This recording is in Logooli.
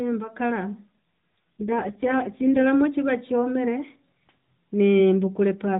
nambakalac chindala nichiva chomre nembukula epasi